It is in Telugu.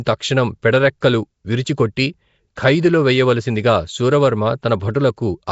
తక్షణం పెడరెక్కలు విరిచికట్టి ఖైదులో వెయ్యవలిసిందిగా శూరవర్మ తన భటులకు